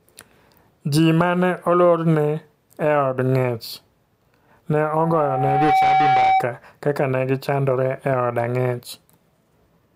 Ji mane olorne e od ng'ech ne ogoyo ne jochadi mbaka kaka ne gichandore e od ang'ech.